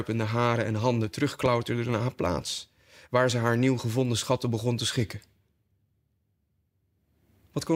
haren en handen terugklauterde naar haar plaats, waar ze haar nieuw gevonden schatten begon te schikken. Wat kon